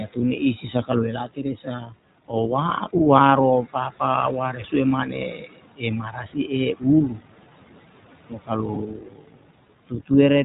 monyatune i si saka loela tere sa o waru waro papa ware su'e mane e marasi e ulu. mo kalu tutue rei